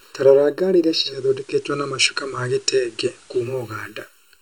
Ta rora ngari iria ciathondeketwo na macuka ma gĩtenge kuuma Uganda.